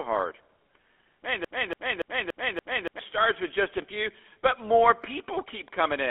hard. Man, starts with just a few, but more people keep coming